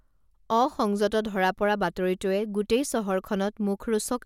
অসংযত ধৰা পৰা বাতৰিটোৱে গোটেই চহৰখনত মুখৰোচক